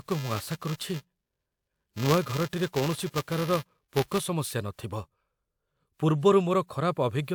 "ମୁଁ ଆଶା କରୁଛି, ନୂଆ ଘରଟିରେ କୌଣସି ପ୍ରକାରର ପୋକ ସମସ୍ୟା ନଥିବ, ପୂର୍ବରୁ ମୋର ଖରାପ